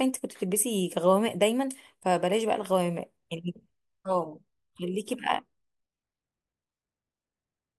انت كنت بتلبسي غوامق دايما فبلاش بقى الغوامق يعني اه خليكي بقى